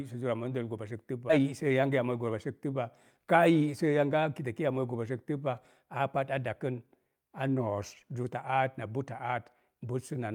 yi'sə zura mondəl goba səgtəb pa. yi'sə yangiya mondəi goba səgləp pa, kaa yi'sə yanga kitaki'a mooi goba səgtəp pa aa pat a dakən a noos zata aat, na buta aat, but səna